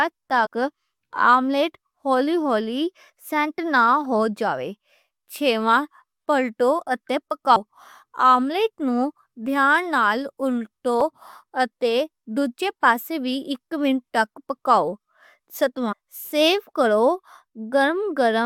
جت تک آملیٹ ہولی ہولی سیٹ نہ ہو جائے۔ چھواں، پلٹو اتے پکاؤ۔ آملیٹ نوں الٹو تے دوجی پاسے وی اک منٹ تک پکاؤ۔ ستما، سرف کرو گرم گرم